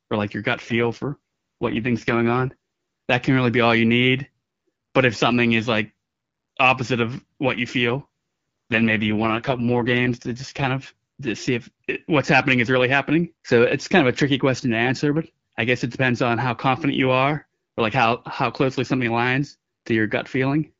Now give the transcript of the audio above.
or like your gut feel for what you think's going on, that can really be all you need. But if something is like opposite of what you feel, then maybe you want a couple more games to just kind of to see if it, what's happening is really happening. So it's kind of a tricky question to answer, but I guess it depends on how confident you are or like how how closely something aligns to your gut feeling